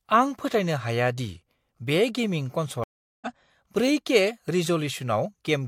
आं फोथायनो हाया दि बे गेमिं कनस'लआ 4के रिज'ल्युसनआव गेम